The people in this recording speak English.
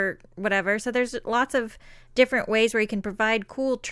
whatever. So there's lots of different ways where you can provide cool treats